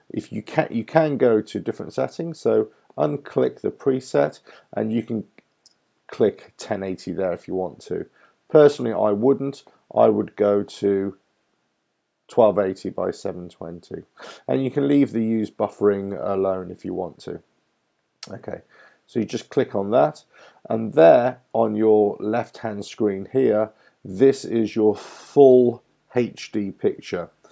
If you can, you can go to different settings. So unclick the preset and you can click 1080 there if you want to. Personally, I wouldn't. I would go to 1280 by 720. And you can leave the use buffering alone if you want to. Okay, so you just click on that and there on your left hand screen here, this is your full HD picture.